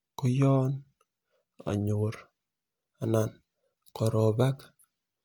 koyoon onyoru anan koropa